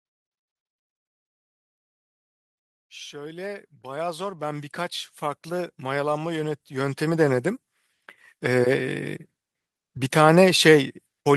Şöyle bayağı zor. Ben birkaç farklı mayalanma yönet- yöntemi denedim. Ee, bir tane şey